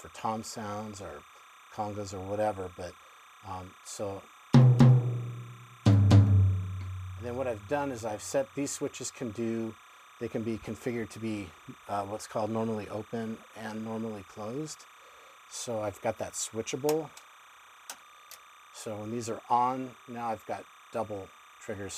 for tom sounds or congas or whatever but um, so and then what I've done is I've set these switches can do they can be configured to be uh, what's called normally open and normally closed so I've got that switchable so when these are on now I've got double triggers.